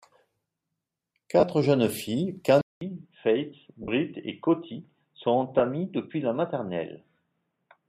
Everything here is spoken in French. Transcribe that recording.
Quatre jeunes filles, Candy, Faith, Brit et Cotty, sont amies depuis la maternelle.